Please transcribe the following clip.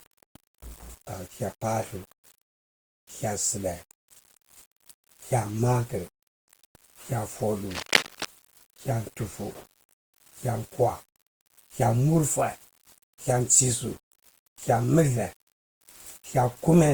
hya pallu, hya sida, hya maker hya fodu, hya tufu, hya kwa, hya murfah hya nsisu, hya mulde, hya kumeh